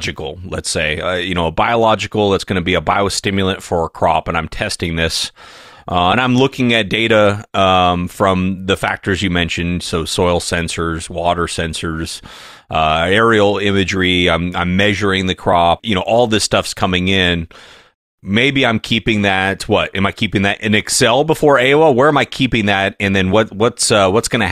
let's say uh, you know a biological that's going to be a biostimulant for a crop and i'm testing this uh, and i'm looking at data um, from the factors you mentioned so soil sensors water sensors uh, aerial imagery I'm, I'm measuring the crop you know all this stuff's coming in maybe I'm keeping that. What am I keeping that in Excel before Eiwa? Where am I keeping that? And then what what's uh, what's going to